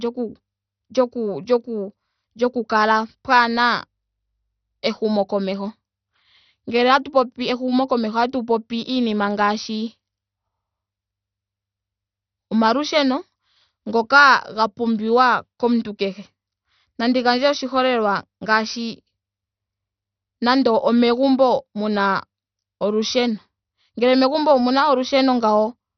lyoku lyoku lyoku pwaahena ehumokomeho. Ngele otatu popi ehumokomeho otatu popi iinima ngaashi omalusheno. ngoka ga pumbiwa komuntu kehe. Nandi gandje oshiholelwa ngaashi nando omegumbo muna olusheno. Ngele megumbo omuna olusheno ngawo.